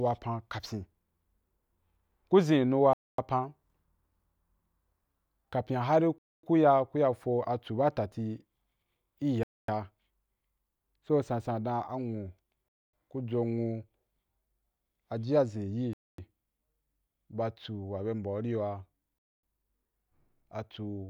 wapan kapin, ku zin’i nu wapan kapin a har ri ku ya ku ya fo atsu ba fati iya’a so sansan dan anwu ku jonwu ajiya zinyiyi ba tsu wa be mbau ri yo a, atsu